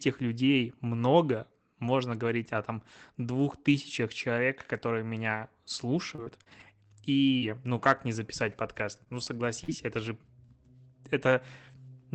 этих людей много, можно говорить о там двух тысячах человек, которые меня слушают, и ну как не записать подкаст? Ну согласись, это же, это,